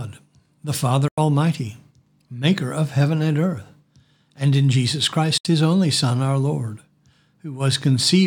the Father Almighty, maker of heaven and earth, and in Jesus Christ, his only Son, our Lord, who was conceived